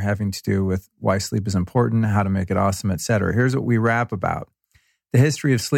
having to do with why sleep is important, how to make it awesome, et cetera. Here's what we rap about the history of sleep